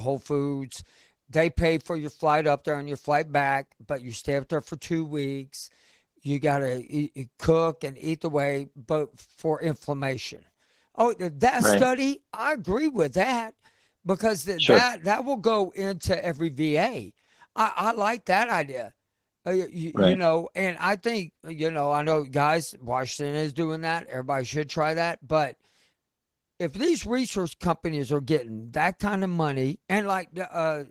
Whole Foods, they pay for your flight up there and your flight back, but you stay up there for two weeks. You got to cook and eat the way, but for inflammation. Oh, that right. study, I agree with that because th- sure. that that will go into every VA. I, I like that idea. Uh, you, right. you, know, and I think you know. I know, guys. Washington is doing that. Everybody should try that. But if these research companies are getting that kind of money, and like, uh,